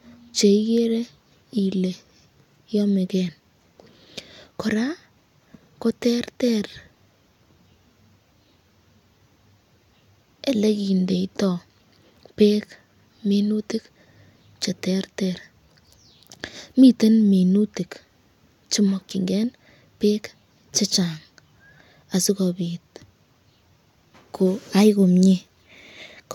che igere ile yomeken. Kora ko terter ole kindeito beek minutik che terter, miten minutik che mokinge beek chechang asikobit koyai komie,